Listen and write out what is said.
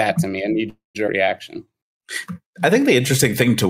that to me a knee jerk reaction. I think the interesting thing to